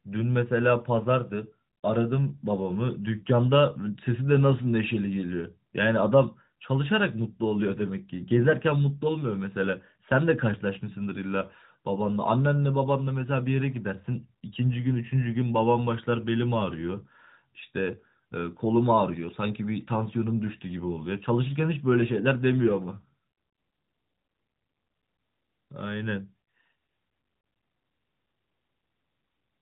e, dün mesela pazardı. Aradım babamı. Dükkanda sesi de nasıl neşeli geliyor. Yani adam çalışarak mutlu oluyor demek ki. Gezerken mutlu olmuyor mesela. Sen de karşılaşmışsındır illa babanla. Annenle babanla mesela bir yere gidersin. İkinci gün, üçüncü gün babam başlar belim ağrıyor. İşte ee, kolum ağrıyor. Sanki bir tansiyonum düştü gibi oluyor. Çalışırken hiç böyle şeyler demiyor ama. Aynen.